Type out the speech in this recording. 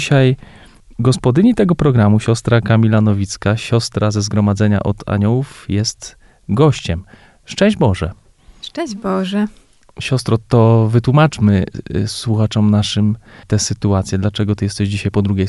dzisiaj Gospodyni tego programu, siostra Kamila Nowicka, siostra ze Zgromadzenia od Aniołów, jest gościem. Szczęść Boże. Szczęść Boże. Siostro, to wytłumaczmy y, słuchaczom naszym tę sytuację. Dlaczego ty jesteś dzisiaj po drugiej